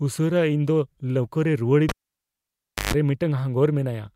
ᱩᱥᱟᱹᱨᱟ ᱤᱧ ᱫᱚ ᱞᱟᱹᱣᱠᱟᱹᱨᱮ ᱨᱩᱣᱟᱹᱲ ᱨᱮ ᱢᱤᱫᱴᱟᱝ ᱦᱟᱸᱜᱚᱨ ᱢᱮᱱᱟᱭᱟ ᱾